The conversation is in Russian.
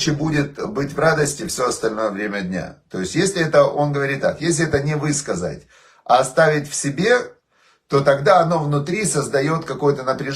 будет быть в радости все остальное время дня. То есть, если это, он говорит так, если это не высказать, а оставить в себе, то тогда оно внутри создает какое-то напряжение